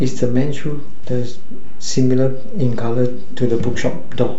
is the men shoe the similar in color to the book shop door